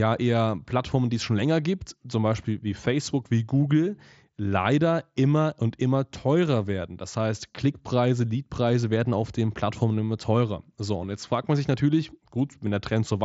eher Plattformen, die es schon länger gibt, zum Beispiel wie Facebook, wie Google, leider immer und immer teurer werden. Das heißt, Klickpreise, Leadpreise werden auf den Plattformen immer teurer. So, und jetzt fragt man sich natürlich, gut, wenn der Trend so